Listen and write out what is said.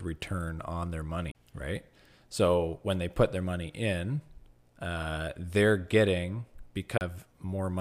return on their money, right? So when they put their money in, uh, they're getting because have more